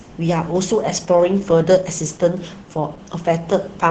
we are also exploring further assistant for affected farms